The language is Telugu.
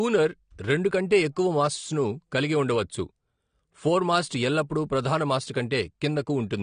స్కూనర్ రెండు కంటే ఎక్కువ మాస్ట్స్ను కలిగి ఉండవచ్చు, ఫోర్మాస్ట్ ఎల్లప్పుడూ ప్రధానమాస్ట్ కంటే కిందకు ఉంటుంది.